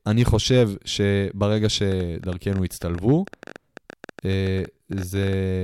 אני חושב שברגע שדרכנו הצטלבו, uh, זה